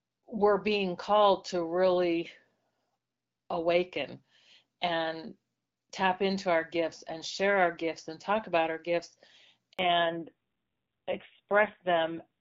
we're being called to really awaken and tap into our gifts and share our gifts and talk about our gifts and express them